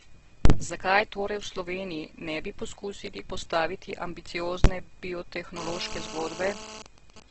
Zakaj torej v Sloveniji ne bi poskusili postaviti ambiciozne biotehnološke zgodbe?